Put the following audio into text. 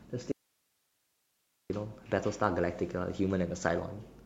there is this you know battle star galactically human and the cylon